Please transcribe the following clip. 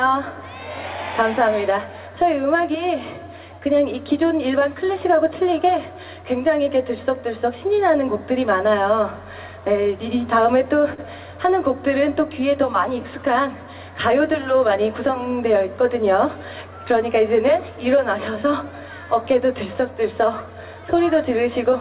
감사합니다. 저희 음악이 그냥 이 기존 일반 클래식하고 틀리게 굉장히 이렇게 들썩들썩 신이 나는 곡들이 많아요. 네, 이 다음에 또 하는 곡들은 또 귀에 더 많이 익숙한 가요들로 많이 구성되어 있거든요. 그러니까 이제는 일어나셔서 어깨도 들썩들썩 소리도 들으시고